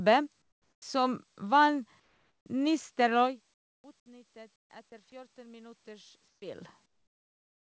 som Van Nistelrooy utnyttet etter 14 minutters spill.